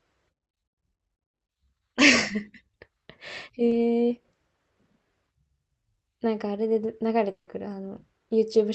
へえ、なんかあれで流れくる、あの、YouTube